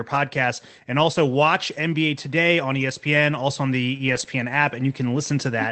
your podcast, and also watch NBA Today on ESPN, also on the ESPN app, and you can listen to that.